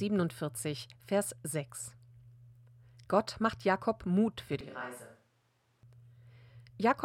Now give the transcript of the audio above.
47, Vers 6. Gott macht Jakob Mut für die Reise. Jakob